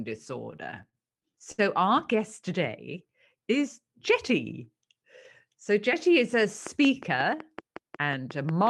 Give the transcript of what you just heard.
disorder. So, our guest today is Jetty. So Jetty is a speaker and a model